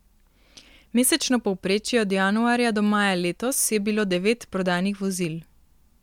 Mesečno povprečje od januarja do maja letos je bilo devet prodanih vozil.